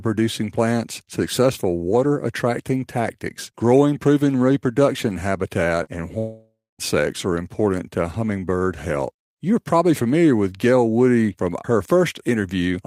producing plants, successful water attracting tactics, growing proven reproduction habitat, and insects are important to hummingbird health. You're probably familiar with Gail Woody from her first interview